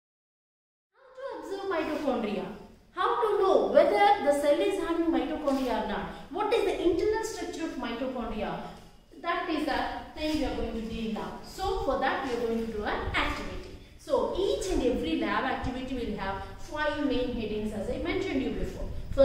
mitochondria. How to observe mitochondria? How to know whether the cell is having mitochondria or not? What is the internal structure of mitochondria? That is the thing we are going to deal now. So for that we are going to do an activity. So each and every lab activity will have five main headings as I mentioned you before.